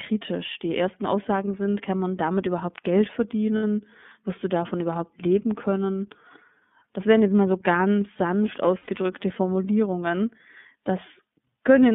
kritisch. Die ersten Aussagen sind, kann man damit überhaupt Geld verdienen? Wirst du davon überhaupt leben können? Das wären jetzt mal so ganz sanft ausgedrückte Formulierungen. Das könnte